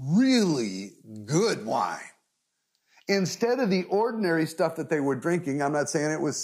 really good wine. Instead of the ordinary stuff that they were drinking, I'm not saying it was